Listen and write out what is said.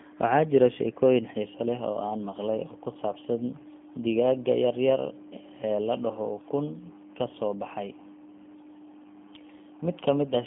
Waxaa jira sheekooyin xiiso leh oo aan maqlay oo ku saabsan digaagga yar yar ee la dhaho ukun ka soo baxay. Mid ka mid ah